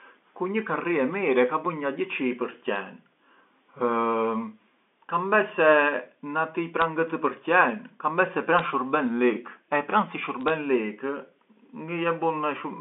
ku një ka rrie mirë e ka bunj atë çë i përqen, kam bes se na tij ngë të përqen kam bes se pran shurben lik, e na shurben lik, pran ngë e bun